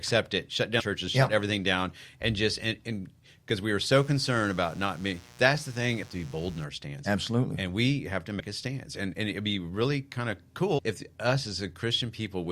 accept it, shut down churches, shut yep. everything down, and just, and, and because we were so concerned about not me. That's the thing have to be bold in our stance. Absolutely. And we have to make a stance. And, and it'd be really kind of cool if us as a Christian people